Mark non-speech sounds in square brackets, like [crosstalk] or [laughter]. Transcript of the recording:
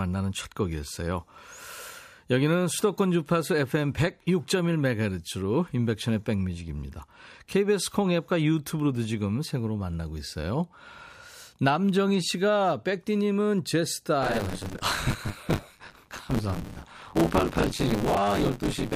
만나는 첫 곡이었어요. 여기는 수도권 주파수 FM 106.1MHz로 인백션의 백뮤직입니다. KBS 콩앱과 유튜브로도 지금 생으로 만나고 있어요. 남정희 씨가 백디님은 제 스타일 하셨네요. [laughs] 감사합니다. 5887님, 와, 12시